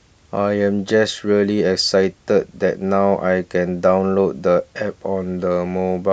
I am just really excited that now I can download the App on the mobile